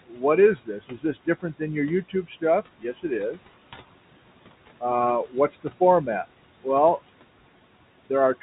what is this? Is this different than your YouTube stuff? Yes, it is. Uh, what's the format? Well, there are